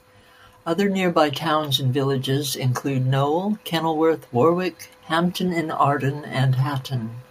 Other nearby towns and villages include Knowle, Kenilworth, Warwick, Hampton-in-Arden and Hatton.